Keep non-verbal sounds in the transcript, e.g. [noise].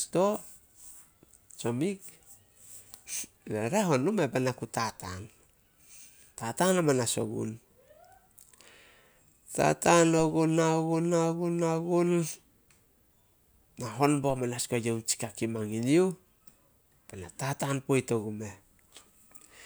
sto, tsomik." [unintelligible] Raeh on, nu meh bae na ku tataan. Tataan amanas ogun, tataan ogun, nao gun- nao gun- nao gun. Na hon bo amanas guai youh tsi kei mangin yuh. Bena tataan poit ogumeh.